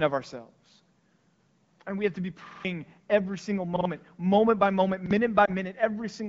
of ourselves. And we have to be praying every single moment, moment by moment, minute by minute, every single